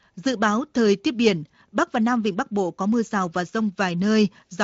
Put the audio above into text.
Dự báo thời tiết biển, Bắc và Nam Vịnh Bắc Bộ có mưa rào và rông vài nơi, gió